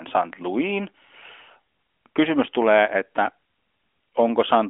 Saint Louisin. Kysymys tulee, että onko Saint